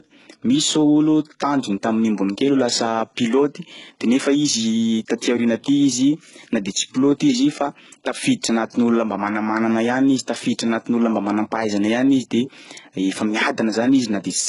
misy zao olo tanjony tamin'ny i mbô nikely ho lasa pilôty de nefa izy taty aoriana aty izy na de tsy pilôty izy fa tafiditra anatin'olona mba manamanana ihany izy, tafiditra anatin'olona mba manam-pahaizana ihany izy de efa miadana zany izy na de tsy